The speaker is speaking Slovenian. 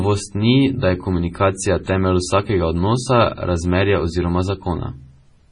novost ni, da je komunikacija temelj vsakega odnosa, razmerja oziroma zakona.